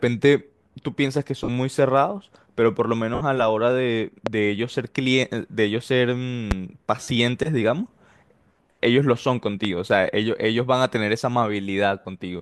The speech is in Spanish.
repente tú piensas que son muy cerrados, pero por lo menos a la hora de, de ellos ser clien- de ellos ser mm, pacientes, digamos, ellos lo son contigo, o sea, ellos, ellos van a tener esa amabilidad contigo.